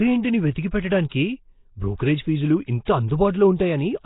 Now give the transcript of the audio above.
ఇంటిని వెతికి పెట్టడానికి బ్రోకరేజ్ ఫీజులు ఇంత అందుబాటులో ఉంటాయని